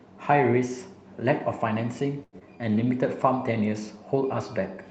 high risk lack of financing and limited farm tenures hold us back